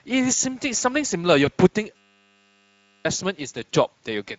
it is same thing something similar you're putting investment is the job that you're